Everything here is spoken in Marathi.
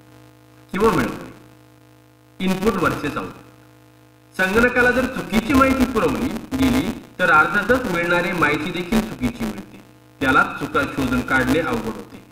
किंवा मिळवणे इनपुट वर्सेस आउटपुट संगणकाला जर चुकीची माहिती पुरवली गेली तर अर्थातच मिळणारी माहिती देखील चुकीची मिळते त्याला चुका शोधून काढणे अवघड होते